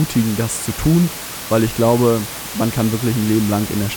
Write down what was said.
ermutigen, das zu tun, weil ich glaube, man kann wirklich ein Leben lang in der Stadt